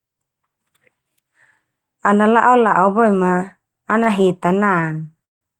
Ana la'o-la'o boe ma ana heta nan,